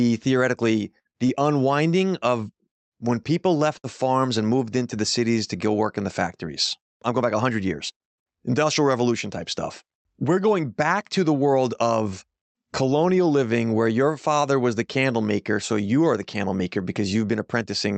theoretically the unwinding of when people left the farms and moved into the cities to go work in the factories. I'm going back 100 years, industrial revolution type stuff. We're going back to the world of colonial living where your father was the candle maker, so you are the candle maker because you've been apprenticing